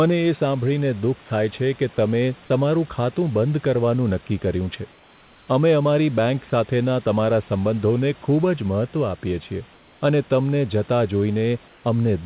મને એ સાંભળીને દુઃખ થાય છે કે તમે તમારું ખાતું બંધ કરવાનું નક્કી કર્યું છે. અમે અમારી બેંક સાથેના તમારા સંબંધોને ખૂબ જ મહત્ત્વ આપીએ છીએ અને તમને જતા જોઈને અમને